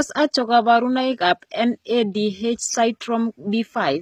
achon kabarunaik ab NADH cytochrome B5 ?